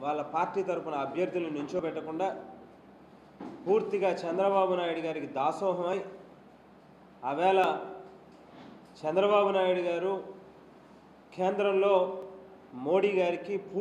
వాళ్ళ పార్టీ తరఫున అభ్యర్థులను నించోబెట్టకుండా పూర్తిగా చంద్రబాబు నాయుడు గారికి దాసోహమై ఆవేళ చంద్రబాబు నాయుడు గారు కేంద్రంలో మోడీ గారికి